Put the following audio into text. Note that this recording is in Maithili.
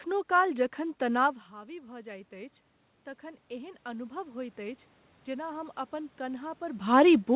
कखनो काल, जखन तनाव हावी भऽ जाइत अछि तखन एहन अनुभव होइत अछि जेना हम अपन कन्हा पर भारी